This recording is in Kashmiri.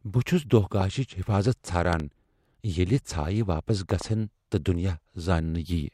بہٕ چُھس دوہ گاشِچ حفاظت ژھاران ، ییلہِ ژھایہ واپس گژھن تہٕ دُنیاہ زاننہٕ یی ۔